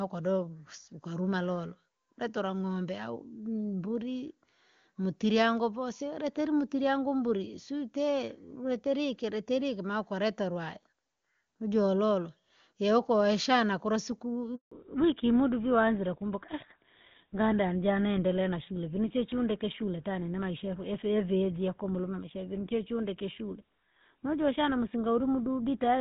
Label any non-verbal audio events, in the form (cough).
ukadoma kus- ukalumalolo, lotora ng'ombe au mburi, mutirye angovose letera mutirya yangu mburi sute! Wuliterike riterike maa ukareterwa lwae, ujololo, yeuko yashana kula siku! Lwiki imudu viwanzire kumbuka (hesitation) ngaanda nijanendelee nashule vinichechundeke shule ata nini maisha yafu yafevejia kumulume amaisha yavi nchechundeke shule. Nojushana musinga ulimududi tayari